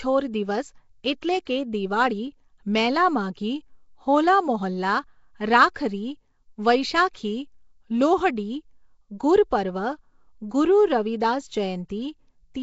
છોર દિવસ એટલે કે દિવાળી, મેલા માઘી, હોલા મોહલ્લા, રાખરી, વૈશાખી, લોહડી, ગુરપર્વ, ગુરુ રવિદાસ જયંતી,